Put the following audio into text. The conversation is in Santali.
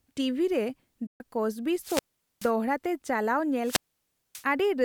ᱴᱤᱵᱷᱤ ᱨᱮ "ᱫᱟ ᱠᱚᱥᱵᱤ ᱫᱚᱲᱦᱟᱛᱮ ᱪᱟᱞᱟᱣ ᱧᱮᱞ ᱟᱹᱰᱤ